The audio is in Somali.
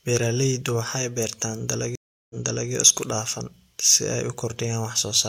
Beeraleydu waxay beertaan dalagyo isku dhafan si ay u kordhiyaan wax soo